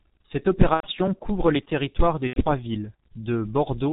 Cette opération couvre les territoires des trois villes de Bordeaux,